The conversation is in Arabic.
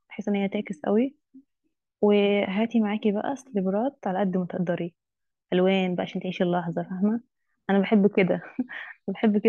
بحيث ان هي تعكس قوي وهاتي معاكي بقى سليبرات على قد ما تقدري الوان بقى عشان تعيشي اللحظة فاهمة انا بحب كده بحب كده